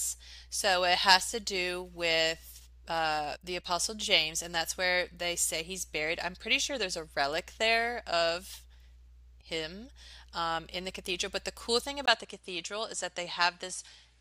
So it has to do with uh, the Apostle James, and that's where they say he's buried. I'm pretty sure there's a relic there of him um, in the cathedral. But the cool thing about the cathedral is that they have this